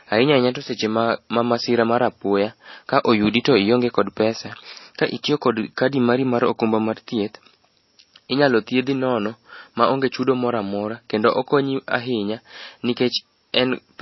ahinya ahinya to seche ma masira mar apoya ka oyudi to ionge kod pesa . Ka itiyo kod kadi mari mar okumba mar thieth, inyalo thiedhi nono ma onge chudo mora mora, kendo okonyi ahinya nikech en